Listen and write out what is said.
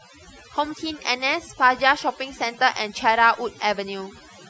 HomeTeam N S Fajar Shopping Centre and Cedarwood Avenue